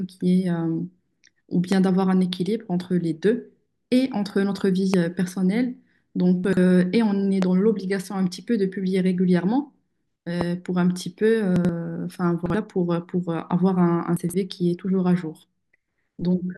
qui est, euh, ou bien d'avoir un équilibre entre les deux et entre notre vie euh, personnelle. Donc, euh, et on est dans l'obligation un petit peu de publier régulièrement euh, pour un petit peu, euh, enfin voilà, pour, euh, pour euh, avoir un, un CV qui est toujours à jour. Donc,